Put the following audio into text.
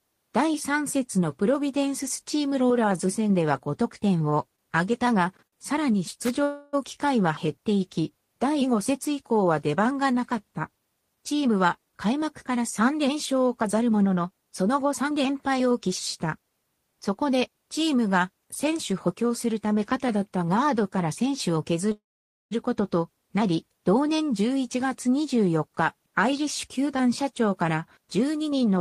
第3節のプロビデンススチームローラーズ戦では5得点を挙げたが、さらに出場機会は減っていき、第5節以降は出番がなかった。チームは開幕から3連勝を飾るものの、その後3連敗を喫した。そこで、チームが選手補強するため方だったガードから選手を削ることと、なり、同年11月24日、アイリッシュ球団社長から12人の